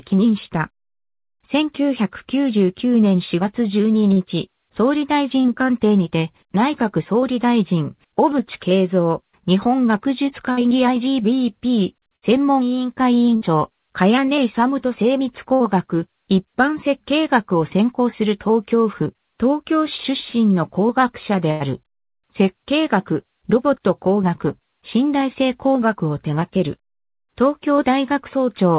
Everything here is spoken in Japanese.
歴任した。1999年4月12日、総理大臣官邸にて、内閣総理大臣、小渕恵三、日本学術会議 IGBP、専門委員会委員長、茅根勇と精密工学、一般設計学を専攻する東京府、東京市出身の工学者である。設計学、ロボット工学、信頼性工学を手掛ける。東京大学総長、